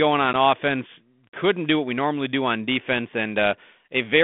going on offense couldn't do what we normally do on defense, and uh, a very,